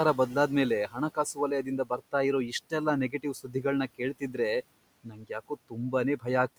ಬದ್ಲಾದ್ಮೇಲೆ ಹಣಕಾಸು ವಲಯದಿಂದ ಬರ್ತಾ ಇರೋ ಇಷ್ಟೆಲ್ಲ ನೆಗೆಟಿವ್ ಸುದ್ದಿಗಳ್ನ ಕೇಳ್ತಿದ್ರೆ ನಂಗ್ಯಾಕೋ ತುಂಬಾನೇ ಭಯ ಆಗ್ತಿದೆ.